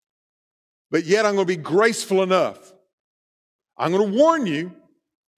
but yet I'm going to be graceful enough. I'm going to warn you.